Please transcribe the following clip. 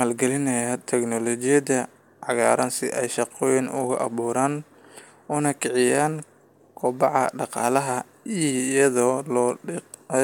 maalgalinaya tignoolajiyada cagaaran si ay shaqooyin ugu abuuraan una kiciyaan kobaca dhaqaalaha iyada oo